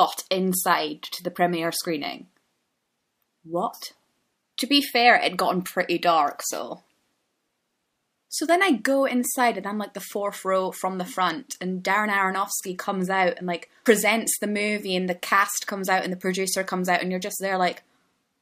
got inside to the premiere screening. What? To be fair, it had gotten pretty dark, so so then I go inside and I'm like the fourth row from the front, and Darren Aronofsky comes out and like presents the movie, and the cast comes out, and the producer comes out, and you're just there like,